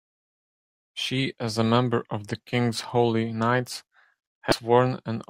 She, as a member of the king's holy knights, had sworn an